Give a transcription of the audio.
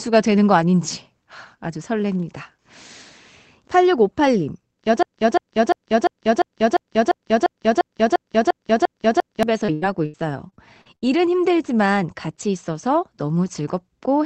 되는 거 아닌지 아주 설렙니다. 8658님, 김밥집에서 일하고 있어요. 일은 힘들지만 같이 있어서 너무 즐겁고